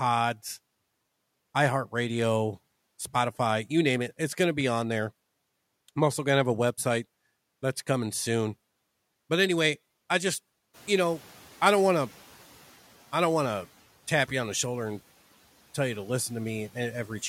pods iheartradio spotify you name it it's going to be on there i'm also going to have a website that's coming soon. But anyway, I just, you know, I don't want to, I don't want to tap you on the shoulder and tell you to listen to me every